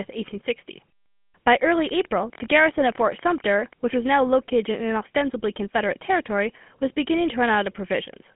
1860. By early April, the garrison at Fort Sumter, which was now located in an ostensibly Confederate territory, was beginning to run out of provisions.